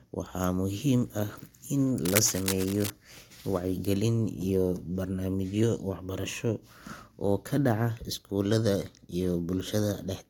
waxaa muhiim ah in la sameeyo wacyigelin iyo barnaamijyo waxbarasho oo ka dhaca iskuulada iyo bulshada